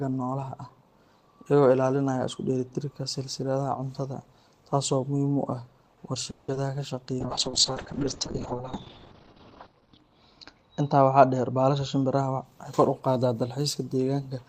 noolaha ah, iyagoo ilaalinaya isku dheelitirka silsiladda cuntada, taas oo muhiim u ah warshadaha ka shaqeeya wax-soo-saarka dhirta iyo xoolaha. Intaa waxaa dheer, balaasha shimbiraha waxay kor u qaadaa dalxiiska deegaanka